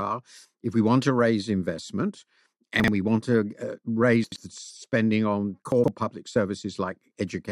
are if we want to raise investment, and we want to uh, raise the spending on core public services like